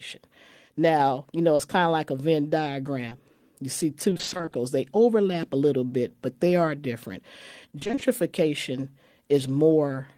Now, you know, it's kind of like a Venn diagram. You see two circles, they overlap a little bit, but they are different. Gentrification is more